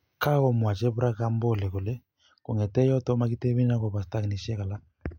Kagomwa jebra kambole kole kongeteeyotok makitebenin agoba stakinishet alak